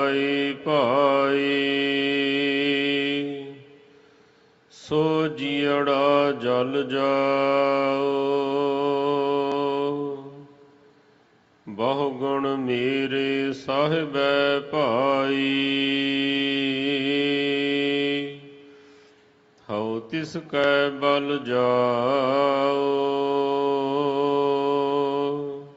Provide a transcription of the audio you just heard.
ਆਵਈ ਭਾਈ ਸੋ ਜੀੜਾ ਜਲ ਜਾਓ ਬਹੁ ਗੁਣ ਮੇਰੇ ਸਾਹਿਬੈ ਭਾਈ ਹਉ ਤਿਸ ਕੈ ਬਲ ਜਾਓ